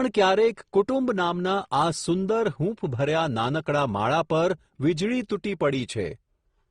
ક્યારેક કુટુંબ નામના આ સુંદર, હૂંફભર્યા નાનકડા માળા પર વીજળી તૂટી પડી છે.